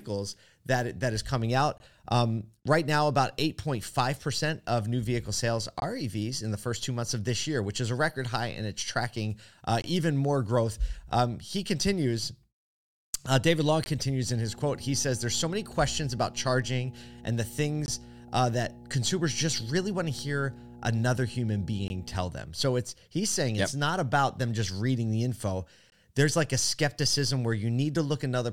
vehicles that that is coming out um, right now, about 8.5 percent of new vehicle sales are EVs in the first two months of this year, which is a record high, and it's tracking uh, even more growth. Um, he continues. Uh, David Long continues in his quote. He says, "There's so many questions about charging and the things uh, that consumers just really want to hear." Another human being tell them. So it's he's saying yep. it's not about them just reading the info there's like a skepticism where you need to look another